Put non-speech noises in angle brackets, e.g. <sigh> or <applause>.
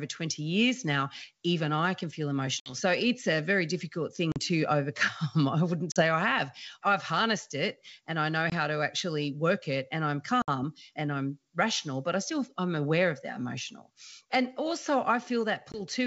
20 years now, even I can feel emotional. So it's a very difficult thing to <laughs> overcome. I wouldn't say I have. I've harnessed it and I know how to actually work it and I'm calm and I'm rational, but I still I'm aware of that emotional. And also I feel that pull too.